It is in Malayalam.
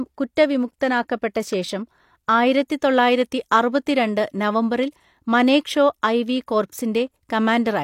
കുറ്റവിമുക്തനാക്കപ്പെട്ട ശേഷം, ആയിരത്തി തൊള്ളായിരത്തി അറുപത്തി രണ്ട് നവംബറിൽ മനേക്ഷോ ഐവി കോർപ്സിൻ്റെ കമാൻഡറായി.